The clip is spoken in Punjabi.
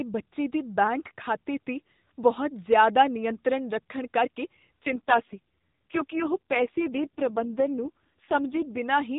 ਬੱਚੇ ਦੇ ਬੈਂਕ ਖਾਤੇ 'ਤੇ ਬਹੁਤ ਜ਼ਿਆਦਾ ਨਿਯੰਤਰਣ ਰੱਖਣ ਕਰਕੇ ਚਿੰਤਾ ਸੀ ਕਿਉਂਕਿ ਉਹ ਪੈਸੇ ਦੇ ਪ੍ਰਬੰਧਨ ਨੂੰ ਸਮਝੇ ਬਿਨਾਂ ਹੀ